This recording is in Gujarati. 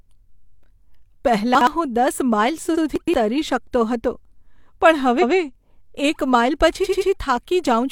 પહેલાં હું દસ માઈલ સુધી તરી શકતો હતો પણ હવે એક માઈલ પછી થાકી જાઉં